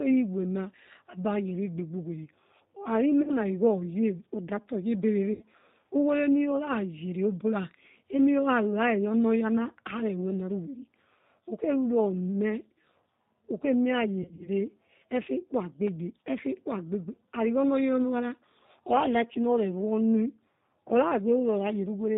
okherwena onuwere arimie oniar gho ayodato o yoboweare dvere nirons yere nobora emirortry rarare yor onioyang reavens riuwere utaheruro me uskrenicayaegne fekpoagbebe ete lapo agbebe arigor norgorniouara oralike nor rentoni orowe kinong yeromewere